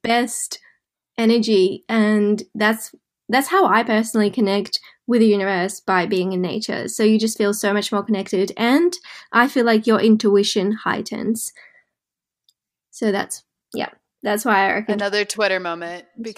best energy and that's that's how i personally connect with the universe by being in nature so you just feel so much more connected and i feel like your intuition heightens so that's yeah that's why I reckon. Another Twitter moment